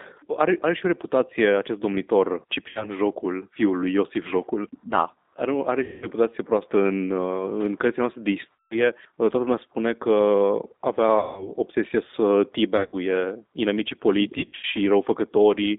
are, are și o reputație acest domnitor, Ciprian Jocul, fiul lui Iosif Jocul. Da, are, are reputație proastă în, în cărțile noastre de istorie. Toată lumea spune că avea obsesia să teabag-uie inamicii politici și răufăcătorii.